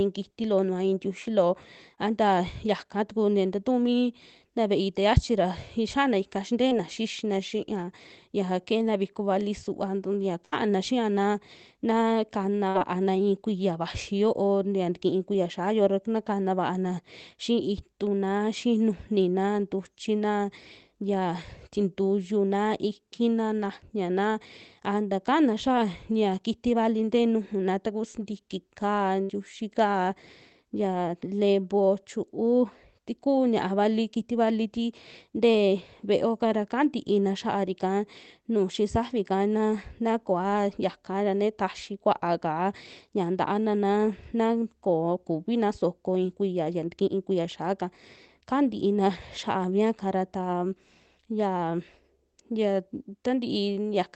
i'i kiti loo nujua i'i ntiuxi loo, a ntaa yaka tuku ña tatuu mii na ve'ei ta xiachi ra i'i xiana ika xinteena xixina xia, ya keena viko vali suva tu ya kaana xiaana naa kana va'ana i'i kuiya vayi yo'o, ya tikii kuiya xa'a yo'o ra, na kana va'ana xi'i ituna xii nujunina, ntuchi'na ya tintuyuna, ikina, najña'na a nta kaana xiaa ya kiti vali ntee nujuna taku sintiki'ka, ntiuxi'ka ya levo, chu'u tikuu ña'a vali, kiti vali tii ntee ve'eoka ra ka'a ntiina xiaarika nuu xii safi'ka naa, na koa uyaka ra ne taxi kua'akaa ña'a ntana na, na koo kuvina soko i'i kuiya ya tikii kuiya xia'aka, ka'a ntiina xa'a miaka ra taa yaa, yia tantii yaka